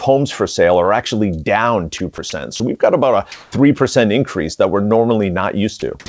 homes for sale are actually down 2%. So we've got about a 3% increase that we're normally not used to.